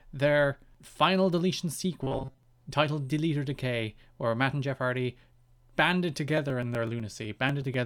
their final deletion sequel, titled "Delete or Decay, where Matt and Jeff Hardy banded together in their lunacy, banded together